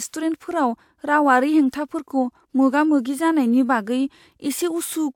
रेस्टुरेन्टफोराव रावारि हेंथाफोरखौ मोगा मोगि जानायनि बागै एसे उसु